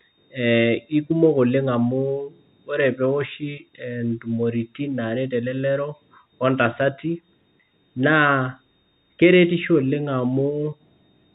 ikumok oleng amu ore pee ewoshi intumoritin are naata elelero woltasati naa keretisho oleng amu